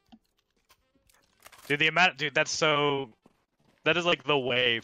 Dude, the amount, dude, that's so. That is like the way